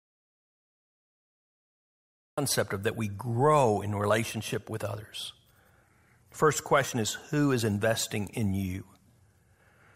concept of that we grow in relationship with others. First question is who is investing in you?